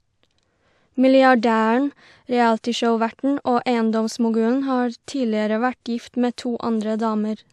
Milliardæren, realityshow-verten og eiendomsmogulen har tidligere vært gift med to andre damer.